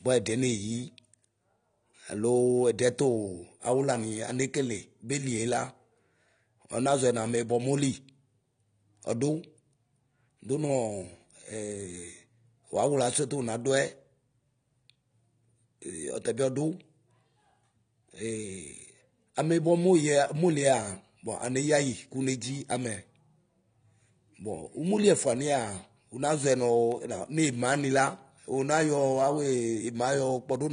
;bua ɛdie neyi aloo ɛdie tuu awulani anekele beliela anaʒɔɛ namɛ yibɔmoli. Ɔdu dunɔɔ ɛɛ wuawuɣla suɛtu unaduɛ, ɔtɔbiɔdʋ. amɛyibɔ molie moliea bɔ aneyɣyi kunedʒi amɛ. Bɔ umoli ɛfuaniɛaa unaʒɔɛ nuu nemani la unayɔ awii ima yɔkpɔdu